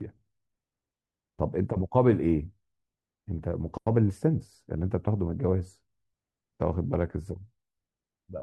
يعني طب انت مقابل ايه انت مقابل السنس اللي انت بتاخده من الجواز انت واخد بالك ازاي لا